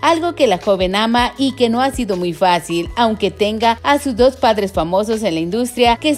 algo que la joven ama y que no ha sido muy fácil, aunque tenga a sus dos padres famosos en la industria que